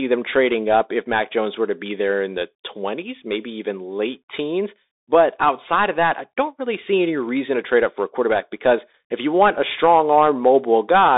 them trading up if Mac Jones were to be there in the 20s, maybe even late teens. But outside of that, I don't really see any reason to trade up for a quarterback because if you want a strong arm, mobile guy,